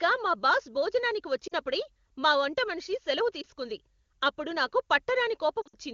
మా బాస్ భోజనానికి వచ్చినప్పుడే మా వంటమనిషి సెలవు తీసుకుంది. అప్పుడు నాకు పట్టరానికోపం వచ్చింది!